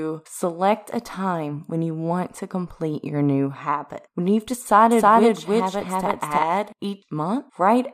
select a time when you want to complete your new new habit. When you've decided which habits to add each month, write